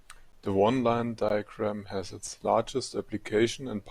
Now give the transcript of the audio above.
The one-line diagram has its largest application in power